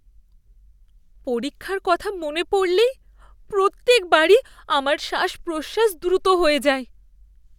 পরীক্ষার কথা মনে পড়লেই প্রত্যেকবারই আমার শ্বাস প্রশ্বাস দ্রুত হয়ে যায়।